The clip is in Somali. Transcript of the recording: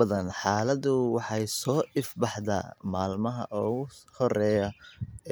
badan, xaaladdu waxay soo ifbaxdaa maalmaha ugu horreeya